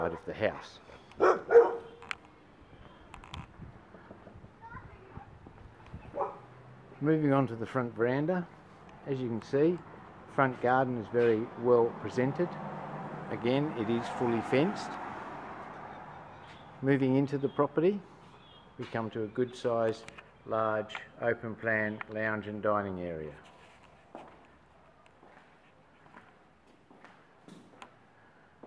of the house. Moving on to the front veranda, as you can see, front garden is very well presented Again, it is fully fenced. Moving into the property, we come to a good sized, large, open plan lounge and dining area.